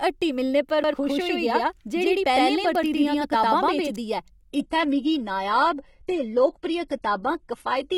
हट्टी मिलने पर खुश होई गेआ जेह्ड़ी पैह्लें बरती दियां कताबां बेचदी ऐ। इत्थै मिगी नायाब ते लोकप्रिय कताबां कफायती